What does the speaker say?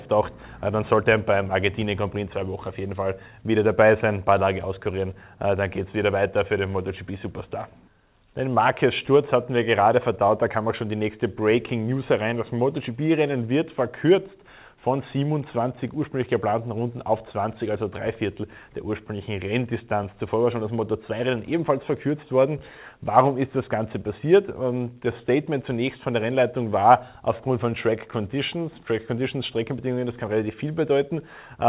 auftaucht, dann sollte er beim Argentinien Grand Prix zwei Wochen auf jeden Fall wieder dabei sein, ein paar Tage auskurieren. Dann geht es wieder weiter für den MotoGP Superstar. Den Marquez-Sturz hatten wir gerade verdaut, da kam auch schon die nächste Breaking News herein. Das MotoGP-Rennen wird verkürzt von 27 ursprünglich geplanten Runden auf 20, also drei Viertel der ursprünglichen Renndistanz. Zuvor war schon das Moto2-Rennen ebenfalls verkürzt worden. Warum ist das Ganze passiert? Ähm, das Statement zunächst von der Rennleitung war aufgrund von Track Conditions. Track Conditions, Streckenbedingungen, das kann relativ viel bedeuten.